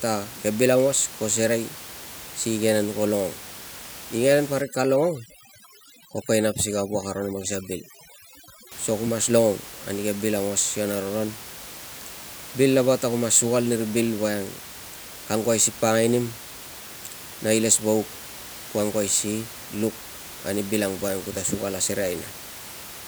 ta ke bil aungos ko serei si igenen ko longong. Igenen parik ka longong ko kovek i nap si ka wuak aro na mang sikei a bil so ku mas longong ani ke bil aungos si kana roron. Bil lava ta ku mas sukal ni ri bil ang woiang ka angkuai si pakangai nim na ilesvauk kuo angkuai si lui ani bil ang woiang kuta sukal asereai nia.